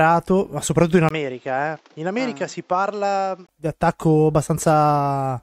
dichiarato, ma soprattutto in America. Eh. In America ah. si parla di attacco abbastanza